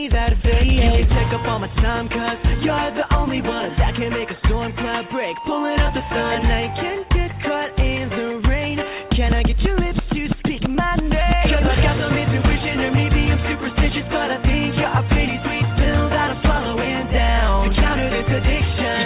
that face. You can take up all my time, cause you're the only one that can make a storm cloud break. Pulling up the sun, I can